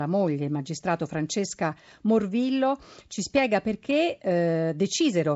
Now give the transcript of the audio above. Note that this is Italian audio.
moglie, il magistrato Francesca Morvillo, ci spiega perché eh, decisero